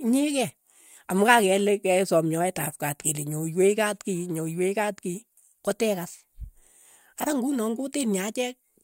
inyekei amu kakele kesoom nyoeet ap kaat kele nyoiweech kaat kii, nyoiweet kaat kii, kotekas, ara ng'uno eng kutit nyo achek